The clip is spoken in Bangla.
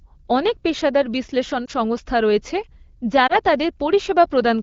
অনেক পেশাদার বিশ্লেষণ সংস্থা রয়েছে যারা তাদের পরিষেবা প্রদান